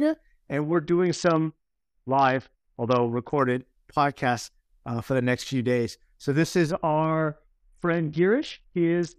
and we're doing some live, although recorded, podcasts uh, for the next few days. So, this is our friend Girish. He is